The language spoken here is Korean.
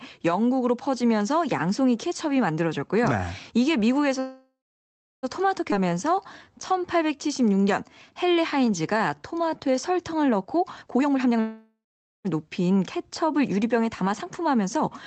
영국으로 퍼지면서 양송이 케첩이 만들어졌고요. 네. 이게 미국에서 토마토 유행하면서 1876년 헨리 하인즈 업체가 토마토에 설탕을 넣고 고형물 함량을 높인 케첩을 유리병에 담아 상품하면서